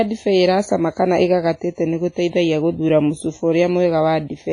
ndibei ĩracama, kana ĩgagatĩte nĩ gũteithagia guthura mũcuba ũrĩa mwega wa ndibei.